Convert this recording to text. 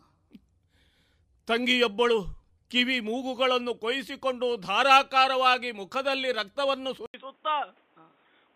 ತಂಗಿಯೊಬ್ಬಳು ಕಿವಿ ಮೂಗುಗಳನ್ನು ಕೊಯಿಸಿಕೊಂಡು ಧಾರಾಕಾರವಾಗಿ ಮುಖದಲ್ಲಿ ರಕ್ತವನ್ನು ಸುರಿಸುತ್ತಾ